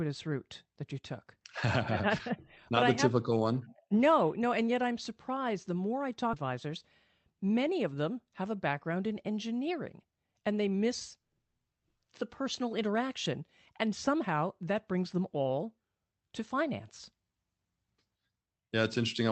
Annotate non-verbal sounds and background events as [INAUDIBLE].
route that you took. [LAUGHS] Not the have, typical one. No, no. And yet I'm surprised the more I talk advisors, many of them have a background in engineering and they miss the personal interaction. And somehow that brings them all to finance. Yeah, it's interesting. I